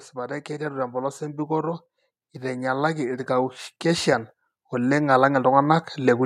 tesipata keiteru tempolos embikoto, eitanyalaki ircaucasians oleng alang iltung'anak lekulie